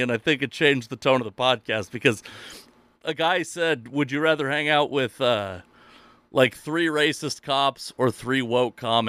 and I think it changed the tone of the podcast because a guy said, "Would you rather hang out with uh, like three racist cops or three woke